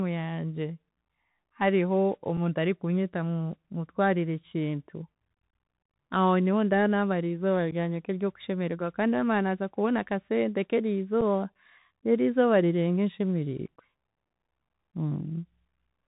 yangye hariho omuntu arikunyeeta ngu mutwarire ekintu, aho nyowe nda naabara eizooba ryangye nk’eryokushemeregwa, kuba nda ndamanya ngu naakubona akaseete kangye keri eizooba, rero eizooba rirenge nshemeriigwe.